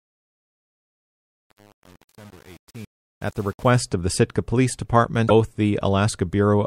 at Silva's Monastery Street home on December 18th. At the request of the Sitka Police Department, both the Alaska Bureau